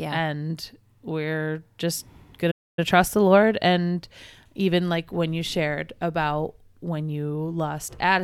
yeah. and we're just going to trust the Lord. And even like when you shared about when you lost